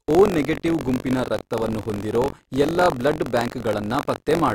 ಓ negative ಗುಂಪಿನ ರಕ್ತವನ್ನ ಹೊಂದಿರೋ ಎಲ್ಲಾ ಬ್ಲಡ್ ಬ್ಯಾಂಕ್ಗಳನ್ನ ಪತ್ತೆ ಮಾಡು.